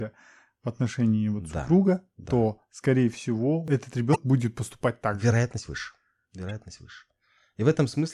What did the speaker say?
в отношении его да, супруга, да. то, скорее всего, этот ребенок будет поступать так. Вероятность выше. Вероятность выше. И в этом